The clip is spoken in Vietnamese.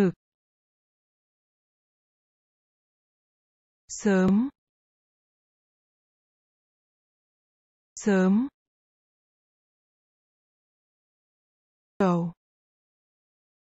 sớm sớm cầu